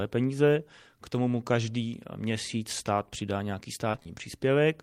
peníze, k tomu mu každý měsíc stát přidá nějaký státní příspěvek,